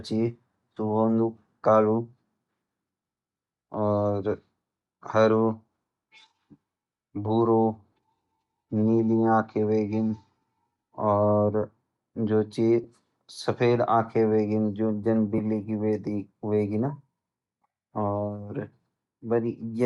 छ सु होंदु कालू और हरू भूरू नीली आंखें होएगीं और जु छ सफेद आंखें होएगीं जन बिल्ली की होएगी न और